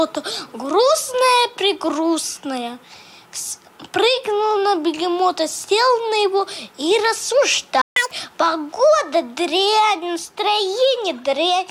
грустная-пригрустная. Прыгнул на бегемота, сел на его и рассуждает. Погода дрянь, настроение дрянь.